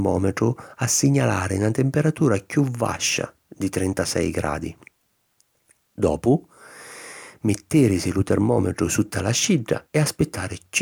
termòmetru a signalari na temperatura chiù vascia di trentasei gradi. Dopu, mittìrisi lu termòmetru sutta la scidda e aspittari